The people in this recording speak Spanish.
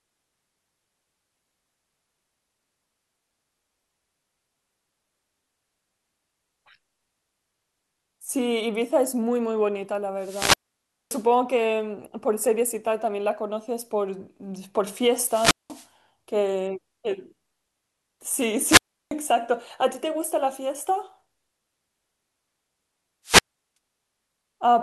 Sí, Ibiza es muy, muy bonita, la supongo que mm, por series y tal también la conoces por, por fiesta, Que, que- sí, exacto. ¿A ti te gusta la fiesta? Ah,